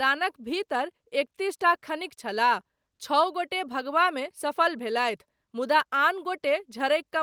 खदानक भीतर एकतीसटा खनिक छलाह, छओ गोटे भगबामे सफल भेलथि मुदा आन गोटे झरकि कऽ